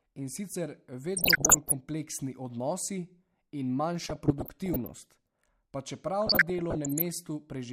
in sicer vedno bolj kompleksni odnosi in manjša produktivnost, pa čeprav na delovnem mestu